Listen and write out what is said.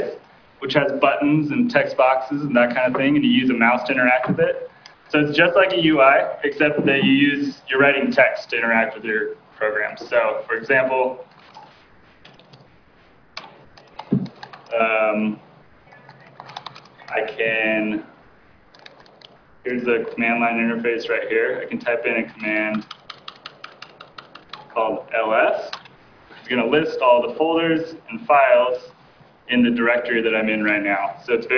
which has buttons and text boxes and that kind of thing, and you use a mouse to interact with it. So it's just like a UI, except that you use you're writing text to interact with your programs. So for example, um, I can, here's the command line interface right here. I can type in a command called ls. It's going to list all the folders and files in the directory that I'm in right now. So it's very